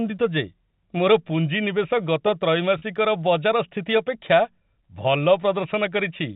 ଆନନ୍ଦିତ ଯେ ମୋର ପୁଞ୍ଜି ନିବେଶ ଗତ ତ୍ରୈମାସିକର ବଜାର ସ୍ଥିତି ଅପେକ୍ଷା ଭଲ ପ୍ରଦର୍ଶନ କରିଛି।